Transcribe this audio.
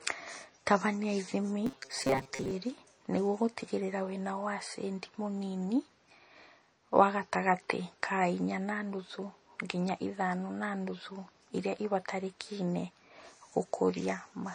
Tabania ithimi cia tĩri nĩguo gũtigĩrĩra wĩna ũacidi mũnini wa gatagatĩini ka inya na nuthunginya ithano na nuthu iria ibatarĩkaine gũkũria